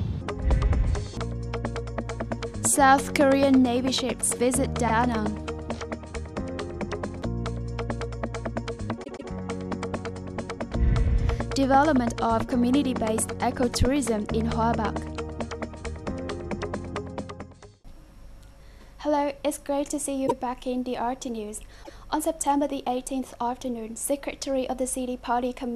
South Korean Navy ships visit Danang. Development of community-based ecotourism in Hoa Bắc. It's great to see you back in the RT News. On September the 18th afternoon, Secretary of the City Party